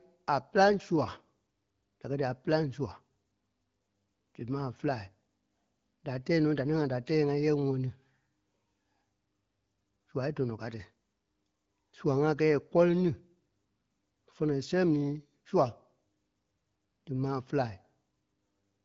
a pîlaŋ sua. Da kɛ́ dîa pîlaŋ sua, dí maa félai da tɛɛ nɔ́, da ni ŋa da tɛɛ nɔ́ yɛ̂ɛ ŋɔni. Zuai dɔnɔ ká tí, sua ŋa kɛ́ɛ yɛ̂ɛ kɔ́li ní fɛnɛ sɛŋ mii sua; dí maa félai.